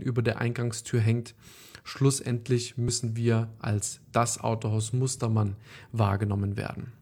über der Eingangstür hängt. Schlussendlich müssen wir als das Autohaus Mustermann wahrgenommen werden.